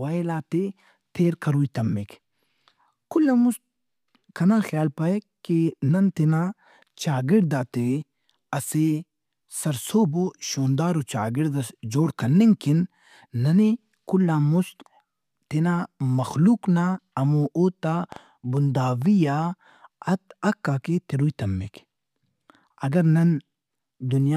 دیلات ئے تیر کوئی تمک۔ کل ان مُست کنا خیال پائک کہ نن تینا چاگڑدات ئے اسہ سرسہبو، شوندارو چاگڑدئس جوڑ کننگ کن ننے کل آن مُست تینا مخلوق نا ہمو اوتا ہمو اوتا بنداویئا حقاک ئے تروئی تمک۔ اگہ نن دنیا